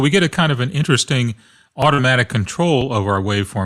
we get a kind of an interesting automatic control of our waveform